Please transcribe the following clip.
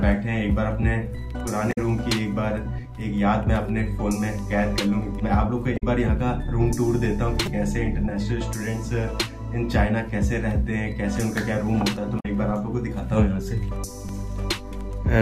बैठे हैं एक बार अपने पुराने रूम की एक बार एक याद मैं अपने फ़ोन में कैद कर लूँ मैं आप लोग को एक बार यहाँ का रूम टूर देता हूँ कि कैसे इंटरनेशनल स्टूडेंट्स इन चाइना कैसे रहते हैं कैसे उनका क्या रूम होता है तो एक बार आप लोग को दिखाता हूँ यहाँ से